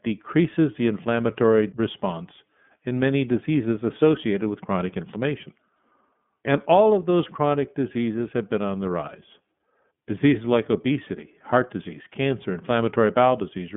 decreases the inflammatory response in many diseases associated with chronic inflammation. And all of those chronic diseases have been on the rise. Diseases like obesity, heart disease, cancer, inflammatory bowel disease,